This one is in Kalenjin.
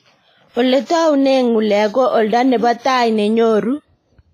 ole itaunen ng'ulek ko oldo nebo tai nenyoru